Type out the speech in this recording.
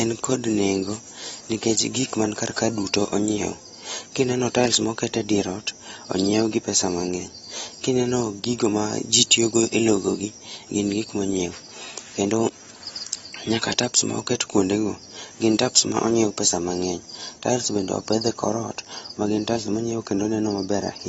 En kod nengo nikech gik man kar ka duto onyiew. Kineno tiles moket e dier ot, onyie gi pesa mangeny, kineno gigo ma jii tiyo go e logo gi, gin gik monyiew. Kendo nyaka tcs]taps moket kuonde go, gin taps monyiew gi pesa mangeny.T [cT]tiles bende opedh e kor ot magin tiles monyiew kendo neno maber